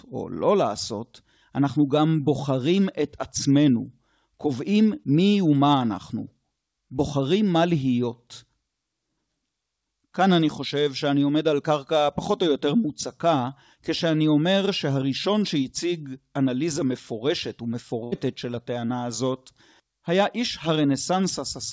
או לא לעשות, אנחנו גם בוחרים את עצמנו, קובעים מי ומה אנחנו, בוחרים מה להיות. כאן אני חושב שאני עומד על קרקע פחות או יותר מוצקה, כשאני אומר שהראשון שהציג אנליזה מפורשת ומפורטת של הטענה הזאת, היה איש הרנסאנס